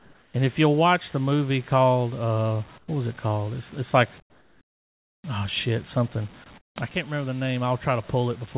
and if you'll watch the movie called uh, what was it called? It's it's like oh shit something. I can't remember the name. I'll try to pull it before